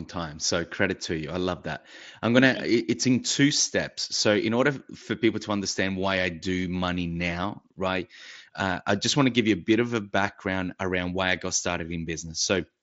time. So credit to you. I love that. I'm gonna. It's in two steps. So in order for people to understand why I do money now, right? Uh, I just want to give you a bit of a background around why I got started in business. So